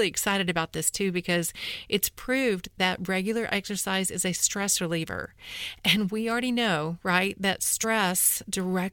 excited about this too because it's proved that regular exercise is a stress reliever. And we already know, right, that stress directly